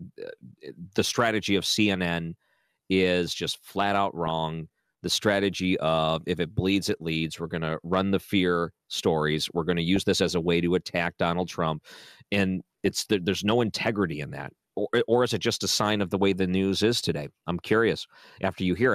uh, the strategy of CNN is just flat out wrong? The strategy of if it bleeds, it leads. We're going to run the fear stories. We're going to use this as a way to attack Donald Trump. And it's there's no integrity in that or, or is it just a sign of the way the news is today? I'm curious. After you hear